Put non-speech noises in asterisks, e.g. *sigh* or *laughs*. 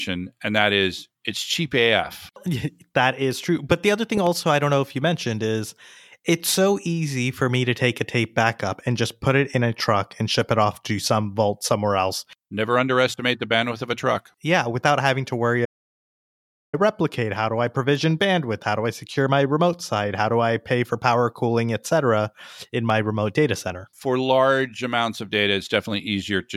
mentioned, and that is it's cheap AF. *laughs* that is true. But the other thing, also, I don't know if you mentioned, is it's so easy for me to take a tape backup and just put it in a truck and ship it off to some vault somewhere else. Never underestimate the bandwidth of a truck. Yeah, without having to worry replicate, how do I provision bandwidth, how do I secure my remote side, how do I pay for power cooling, etc. in my remote data center. For large amounts of data, it's definitely easier to